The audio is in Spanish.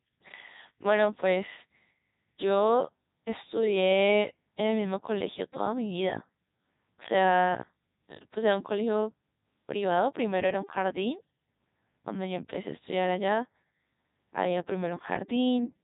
Bueno, pues yo estudié en el mismo colegio toda mi vida. O sea, pues era un colegio privado, primero era un jardín. Cuando yo empecé a estudiar allá, había primero un jardín